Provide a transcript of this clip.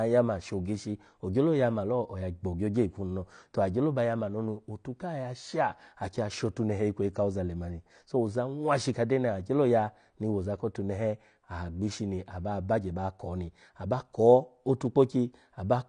oyama shi gyishi ogyolo yama lo oya gbo ogyogye ifunu lo, to agyolo ba yamani oni otu ka yasha aki ya shotunehe ifu kawo za lemani. So oza nwashika de na agyolo ya ni woza kotunehe ah gbishi na aha bawa bagye ba ko ni. Aba ko otukpokyi, aba